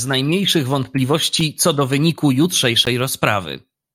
najmniejszych wątpliwości co do wyniku jutrzejszej rozprawy."